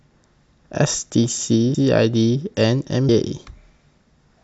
S D C C I D and M A